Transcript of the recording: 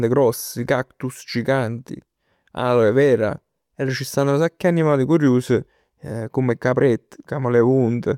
gross, cactus giganti, alohe vera e c' stann nu sacc 'e animal curius come 'e caprette, camaleont.